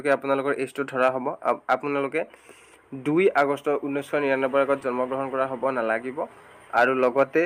আপোনালোকৰ এজটো ধৰা হ'ব আপোনালোকে দুই আগষ্ট ঊনৈছশ নিৰান্নব্বৈ আগত জন্মগ্ৰহণ কৰা হ'ব নালাগিব আৰু লগতে